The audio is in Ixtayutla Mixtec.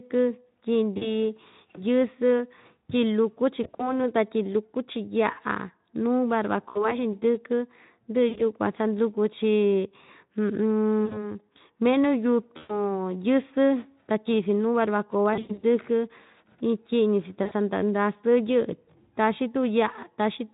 tyiꞌi‑ndi yɨsɨ tyiꞌi luku‑chi kuñu ta tyiꞌi luku‑chi yaꞌa nuu barbaba xindɨkɨ ndɨꞌɨ yukuan cha nduku‑chi menuu yutun yɨsɨ ta tyiꞌi‑chi nuu barbacoba xindɨkɨ iin tyiꞌiñi‑chi ta sanda ndasɨ yɨꞌɨ taxin tuku yaꞌa taxin